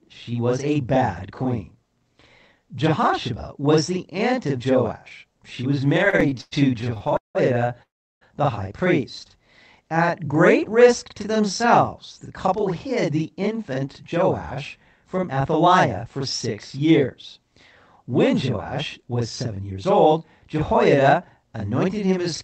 she was a bad queen. Jehosheba was the aunt of Joash. She was married to Jehoiada, the high priest. At great risk to themselves, the couple hid the infant Joash from Athaliah for six years. When Joash was seven years old, Jehoiada anointed him as